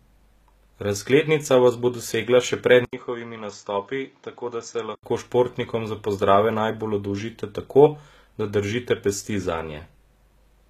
Razglednica vas bo dosegla še pred njihovimi nastopi, tako da se lahko športnikom za pozdrave najbolj oddolžite tako, da držite pesti zanje!